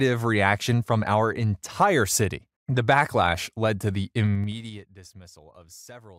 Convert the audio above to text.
reaction from our entire city. The backlash led to the immediate dismissal of several